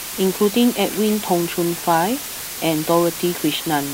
including Edwin Tong Chun Fai and Dorothy Krishnan